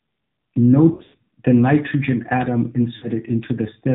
Note the nitrogen atom inserted into the steroid